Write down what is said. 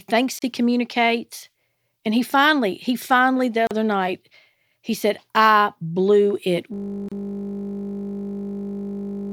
thinks he communicates. And he finally, he finally the other night, he said, I blew it.